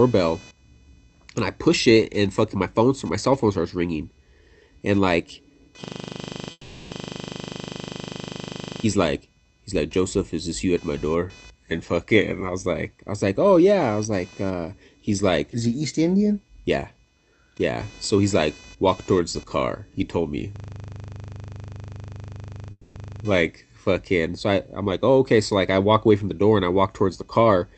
doorbell and i push it and fucking my phone my cell phone starts ringing and like he's like he's like joseph is this you at my door and fuck it. And I was like, I was like, oh yeah. I was like, uh, he's like, is he East Indian? Yeah, yeah. So he's like, walk towards the car. He told me like, fucking. So I, I'm like, oh okay. So like, I walk away from the door and I walk towards the car,